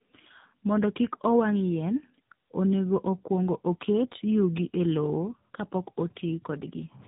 Mondo kik owang' yien, onego okwong oket yugi e lowo kapok oti kodgi.